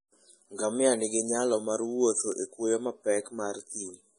Ngamia nigi nyalo mar wuotho e kwoyo mapek mar thim.